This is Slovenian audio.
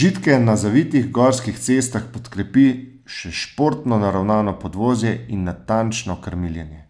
Užitke na zavitih gorskih cestah podkrepi še športno naravnano podvozje in natančno krmiljenje.